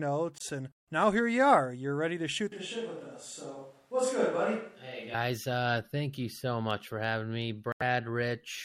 notes, and now here you are. You're ready to shoot the shit with us. So, what's good, buddy? Hey, guys. Uh, thank you so much for having me. Brad, Rich,